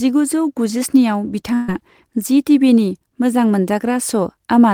जिगुजौ गुजिस्निआव, बिथाङा जी टिभिनि मोजां मोनजाग्रा श',